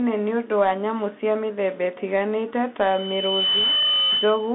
nĩ ũndũ wa nyamũ cia mĩthemba ĩtiganĩte ta mĩrũũthi, njogu,